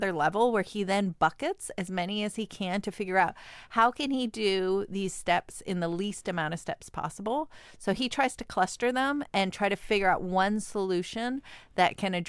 level where he then buckets as many as he can to figure out how can he do these steps in the least amount of steps possible. So he tries to cluster them and try to figure out one solution that can